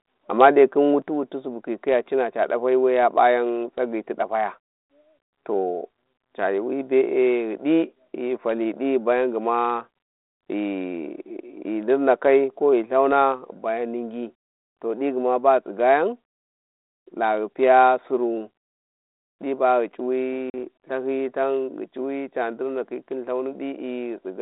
﻿Amma dai khin wuti-wuti subu khi- khiya cina ca dafaya we ya pa-yan tsagyi ti dafaya to ca yuuwi be'e ghidi ghi ghu fali di ghu bayan gma ghi -nghi ndirnaka ko ghi thaung ghi bayan Ningi to digma baghu tsigayan sirou đi ba ghiC`uwi thanyiyi Fan ghi c'uwi ca ndırnakhi khin lthauni dii ghi